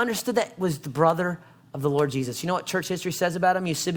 understood that was the brother of the Lord Jesus. You know what church history says about him? Eusebius,